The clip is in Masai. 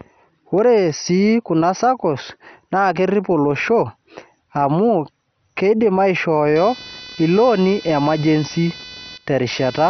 Ore si kun sakos, na kerrip olosho, amu kidim aishooyo iloni e emergency terishata